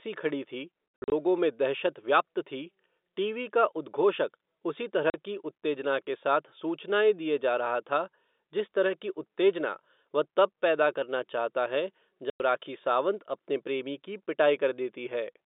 सी खड़ी थी, लोगों में दहशत व्याप्त थी, टीवी का उदघोषक, उसी तरह की उत्तेजना के साथ, सूचनाएं दिए जा रहा था, जिस तरह की उत्तेजना, वह तब पैदा करना चाहता है, जब राखी सावंत, अपने प्रेमी की पिटाई कर देती है